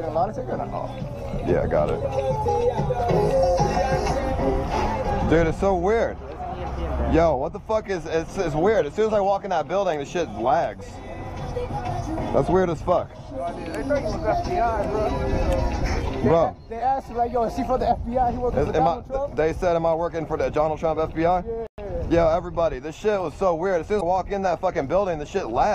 Yeah, I got it. Dude, it's so weird. Yo, what the fuck is it's, it's weird. As soon as I walk in that building, the shit lags. That's weird as fuck. Bro. They, they asked, like, yo, is he for the FBI? He working is, for Donald I, Trump? They said, am I working for the Donald Trump FBI? Yeah. Yo, everybody, this shit was so weird. As soon walk in that fucking building, the shit lags.